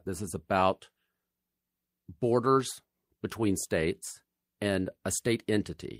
This is about borders between states and a state entity.